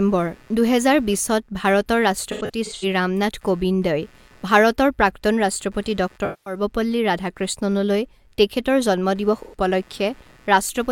দুহেজাৰ বিছত ভাৰতৰ ৰাষ্ট্ৰপতি শ্ৰী ৰাম নাথ কোবিন্দই ভাৰতৰ প্ৰাক্তন ৰাষ্ট্ৰপতি ডঃ সৰ্বপল্লী ৰাধাকৃষ্ণণলৈ তেখেতৰ জন্ম দিৱস উপলক্ষে ৰাষ্ট্ৰপতি